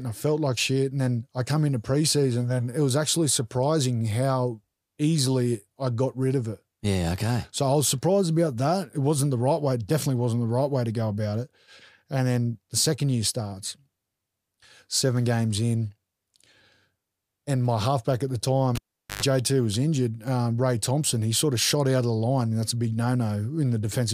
and I felt like shit. And then I come into preseason and it was actually surprising how easily I got rid of it. Yeah, okay. So I was surprised about that. It wasn't the right way. It definitely wasn't the right way to go about it. And then the second year starts, seven games in. And my halfback at the time, JT was injured, um, Ray Thompson, he sort of shot out of the line. that's a big no no in the defensive